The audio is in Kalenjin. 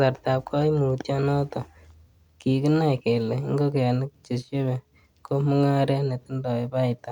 kasartab koimutyo noton, kikinai kele ingogenik che shebe ko mungaret netindoi baita